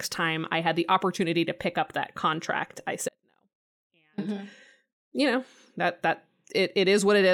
time I had the opportunity to pick up that contract, I said And mm-hmm. you know, that that it, it is what it